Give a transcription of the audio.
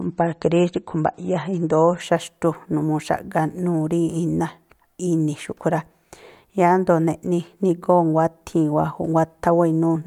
para que rí xúꞌkhui̱ mba̱ꞌya i̱ndóó xaxtu, numuu xáꞌganuu rí iná ini̱ xúꞌkhui̱ rá. Yáá ndo̱o neꞌni, nigóo̱ nguáthii̱n wáa̱, nguáthá wáa̱ inúú,